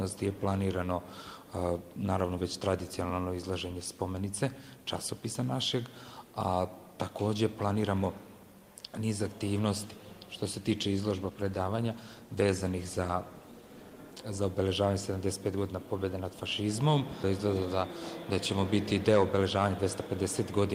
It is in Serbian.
je planirano naravno već tradicionalno izlaženje spomenice, časopisa našeg, a takođe planiramo niz aktivnosti što se tiče izložba predavanja vezanih za za obeležavanje 75 godina pobjede nad fašizmom. Da izgleda da, da ćemo biti deo obeležavanja 250 godina